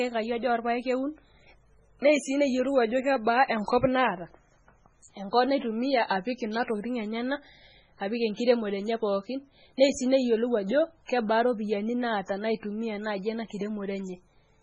keikai aja oorpaek eun, neei sij neyiolou ajo kebaa enkop naata, enkop naitumia apik ena tokitin enyenak apik enkiremore enyanak pookin, nei sii neyiolou ajo, kebaa iropiyiani naitumia naaji ena kiremore enye.